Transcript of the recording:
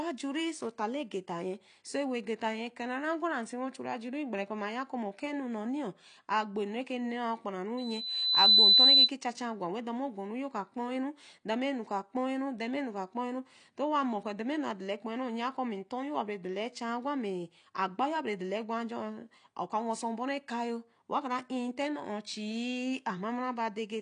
ajuri oso taale gita so ɛro gita kee-ɛh gwara si we chu ajuri gbere kɔ̃ ma ya kɔ̃ okehwu ɛh agbo ɛnu reke nee ogboru-ɛh nyii agbo nto reke ke jaajaa gwa we dema ogboru-ɛh ka kpooh-ɛh demanu ka kpooh-ɛh dema nu ka kpoona ao-wa mo kɔ̃ demanu a dala be kpooh-ɛh ya kɔ̃ nto-u abue dala ɛcha gwa ma agba yo abre dala ɛgwa ajo-oh a ‘ow oka wwsor oboru ɛka-u reba krs intite-e nno-ũ chii a mara ɛbe adae